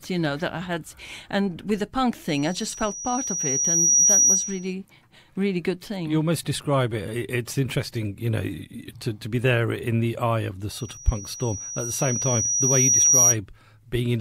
you know, that I had. And with the punk thing, I just felt part of it. And that was really, really good thing. You almost describe it. It's interesting, you know, to, to be there in the eye of the sort of punk storm. At the same time, the way you describe being in